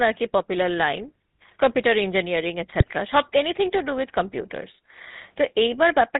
আর কি popular line computer engineering etcetera সব anything to do with computers তো এইবার ব্যাপারটা